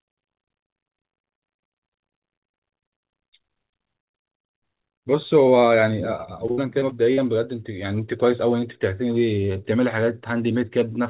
بص هو يعني اولا كده مبدئيا بجد انت يعني انت كويس قوي ان انت بتعتمدي بتعملي حاجات هاند ميد كده